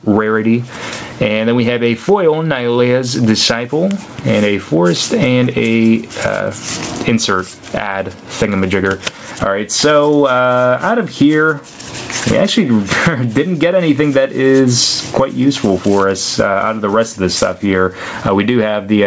rarity. And then we have a foil Nylea's Disciple, and a forest, and a uh, insert add, thingamajigger. All right, so uh, out of here, we actually didn't get anything that is quite useful for us uh, out of the rest of this stuff here. Uh, we do have the